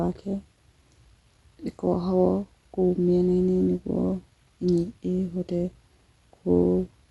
wacio. Cikohwo kũu mĩena-inĩ nĩguo ningĩ cihote kũnyitĩrĩra